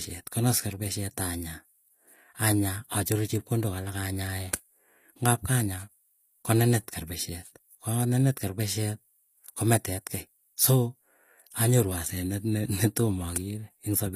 kansus kerpeshet anyaa. Anyaa acheru chepkondok alak anyae, ngap kanya konenet kerpeshiet, kokakonenet kerpeshist kome tetkai. So anyoru asenet ne, ne toma akere en sapee